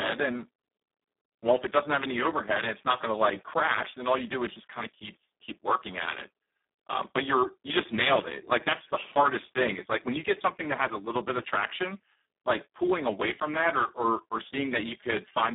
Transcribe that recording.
And well, if it doesn't have any overhead and it's not going to like crash, then all you do is just kind of keep keep working at it. Um, but you're you just nailed it. Like that's the hardest thing. Is like when you get something that has a little bit of traction, like pulling away from that or, or, or seeing that you could find